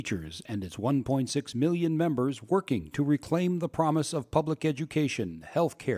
Teachers and its 1.6 million members working to reclaim the promise of public education, health care,